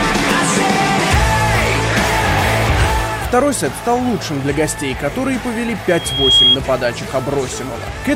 Второй сет стал лучшим для гостей, которые повели 5-8 на подачах Абросимова. К